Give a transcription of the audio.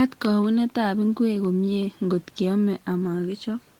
kaunetab ngwek komie ngotkeome amakichop.